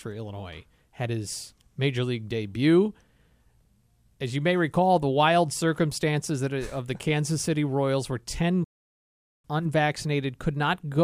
for Illinois, had his major league debut. As you may recall, the wild circumstances that of the Kansas City Royals were 10 unvaccinated could not